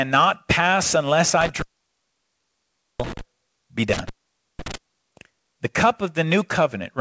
cannot pass unless I be done. The cup of the new covenant.